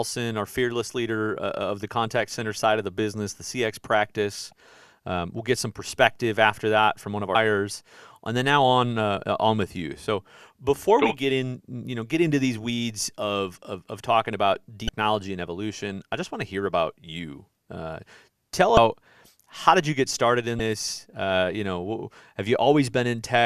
Nelson, our fearless leader uh, of the contact center side of the business, the CX practice. Um, we'll get some perspective after that from one of our suppliers, and then now on uh, on with you. So before cool. we get in, you know, get into these weeds of, of, of talking about deals technology and evolution, I just want to hear about you. Uh, tell about how did you get started in this? Uh, you know, have you always been in tech?